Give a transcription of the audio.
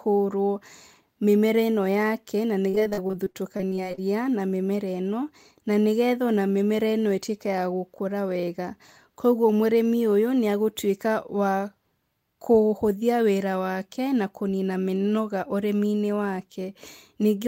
ĩngĩhũrwo mĩmera ĩno yake, na nĩgetha gũthutũkania ria na mĩmera ĩno. Na nĩgetha ona mĩmera ĩno ĩtuĩke ya gũkũra wega. Kũguo mũrĩmi ũyũ, nĩ agũtuĩka wa kũhũthia wĩra wake, na kũnina mĩmera ũrĩmi-inĩ wake. Ningĩ